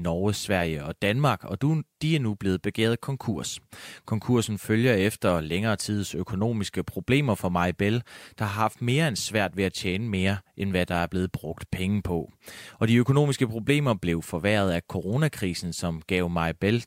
Norge, Sverige og Danmark, og de er nu blevet begæret konkurs. Konkursen følger efter længere tids økonomiske problemer for Majbel, der har haft mere end svært ved at tjene mere, end hvad der er blevet brugt penge på. Og de økonomiske problemer blev forværret af coronakrisen, som gav Majbel